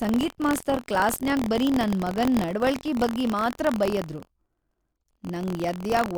ಸಂಗೀತ್‌ master ಕ್ಲಾಸ್ನ್ಯಾಗ್ ಬರೀ ನನ್‌ ಮಗನ್‌ ನಡವಳಕಿ ಬಗ್ಗೆ ಮಾತ್ರ ಬಯ್ಯದ್ರು‌, ನಂಗ್ ಯದ್ಯಾಗ್